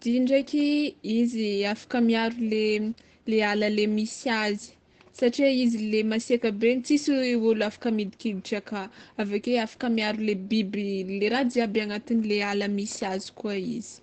ndraiky, izy afaka miaro le le ala le misy azy satria izy le masiaka be igny tsisy olo afaka midikiditra aka aveke afaka miaro le biby le raha jiaby agnatin'ny le ala misy azy koa izy.